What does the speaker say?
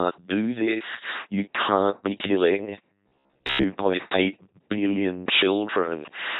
can't do this. You can't be killing 2.8 billion children.